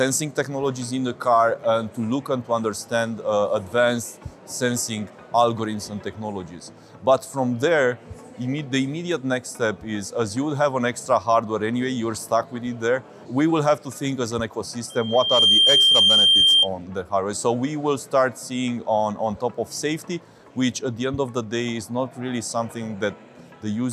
sensing technologies in the car and to look and to understand uh, advanced sensing algorithms and technologies. But from there, the immediate next step is as you have an extra hardware anyway, you're stuck with it there. We will have to think as an ecosystem what are the extra benefits on the hardware. So we will start seeing on, on top of safety, which at the end of the day is not really something that the